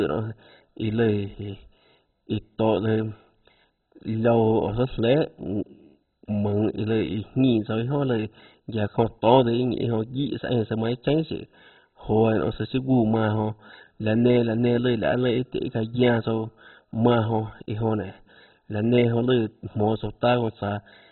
nonê iã lùã iã iã iã tohå tsøã liouã oå zøâ jlehà mønhå iã lùã iã jñínã tsouã iâ jonà lùã guiaâ çounã tónâ tsøã iâ ñinê guíhã søã eínã søã manã iâ cheínà sùhå joå eínã nonê søã siâ guúã manã jonã laã nenã laã nenã lùã lahê lùã tøhê iâ çaã guianã tsouã manã jonã iã jonã nénå laã nenã jonã lùã jmonå tsouã taâ guã tsaå